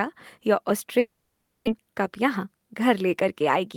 या Australia cup यहाँ घर लेकर के आएगी